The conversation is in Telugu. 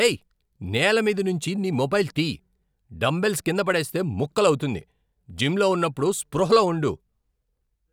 ఏయ్ నేల మీద నుంచి నీ మొబైల్ తీయ్, డంబెల్స్ కింద పడేస్తే ముక్కలవుతుంది, జిమ్లో ఉన్నప్పుడు స్పృహలో ఉండు.